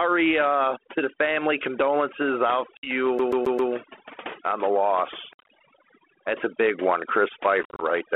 Sorry uh, to the family. Condolences out to you on the loss. That's a big one, Chris Pfeiffer, right